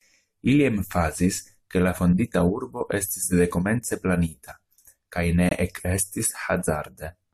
Ili emfazis, ke la fondita urbo estis dekomence planita kaj ne ekestis hazarde.